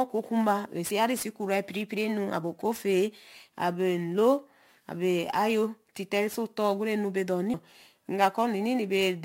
okukumba sii re se kruu ɛpiripirienu abe okofii abe nlo abe ayo teti so ofor bo dorhy we ka kɔ nne be